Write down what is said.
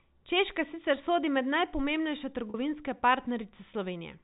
Češka sicer sodi med najpomembnejše trgovinske partnerice Slovenije.